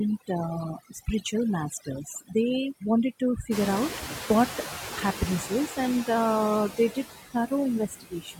uh, spiritual masters. They wanted to figure out what happiness is, and uh, they did thorough investigations